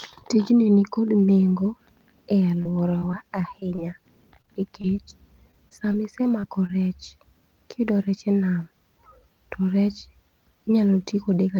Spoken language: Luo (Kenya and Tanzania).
Tijni nikod nengo e aluora wa ahinya nikech sama isemako rech kiyudo rech e enam to rech inyalo tii kode ka